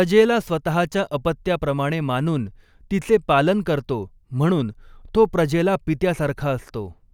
प्रजेला स्वतःच्या अपत्याप्रमाणे मानून तिचे पालन करतो, म्हणून तो प्रजेला पित्यासारखा असतो.